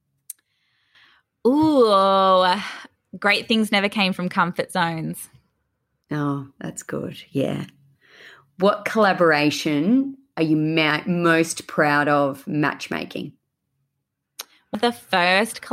Ooh, great things never came from comfort zones. Oh, that's good. Yeah. What collaboration are you ma- most proud of matchmaking? of the first